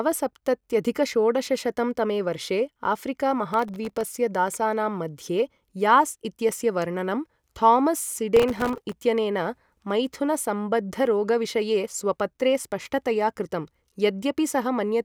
नवसप्तत्यधिक षोडशशतं तमे वर्षे आफ्रिका महाद्वीपस्य दासानां मध्ये यास् इत्यस्य वर्णनं थोमस् सिडेन्हम् इत्यनेन मैथुनसम्बद्धरोगविषये स्वपत्रे स्पष्टतया कृतं, यद्यपि सः मन्यते